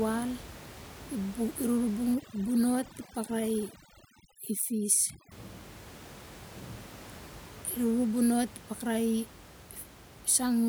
iruru bonot ipakrai i sanguli.